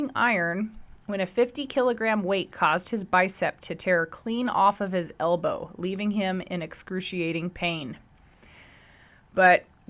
iron when a 50 kilogram weight caused his bicep to tear clean off of his elbow, leaving him in excruciating pain. But